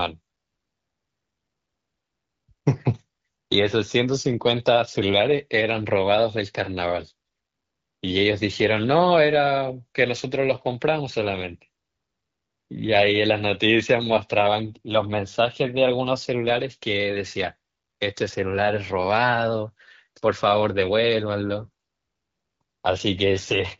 mano. Y esos 150 celulares eran robados del Carnaval. Y ellos dijeron, no, era que nosotros los compramos solamente. Y ahí en las noticias mostraban los mensajes de algunos celulares que decía, este celular es robado, por favor devuélvanlo. Así que sí,